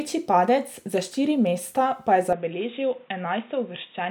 padec, za štiri mesta, pa je zabeležil enajstouvrščeni